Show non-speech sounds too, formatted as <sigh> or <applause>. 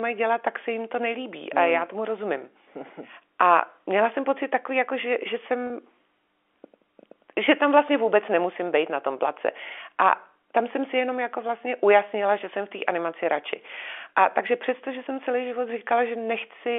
mají dělat, tak se jim to nelíbí. Mm. A mhm. já tomu rozumím. <laughs> A měla jsem pocit takový, jako že, že jsem že tam vlastně vůbec nemusím být na tom place. A tam jsem si jenom jako vlastně ujasnila, že jsem v té animaci radši. A takže přesto, že jsem celý život říkala, že nechci